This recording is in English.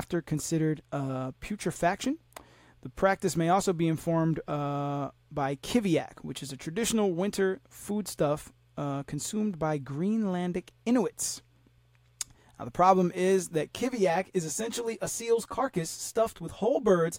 after considered uh, putrefaction. The practice may also be informed uh, by kiviak, which is a traditional winter foodstuff uh, consumed by Greenlandic Inuits. Now, the problem is that kiviak is essentially a seal's carcass stuffed with whole birds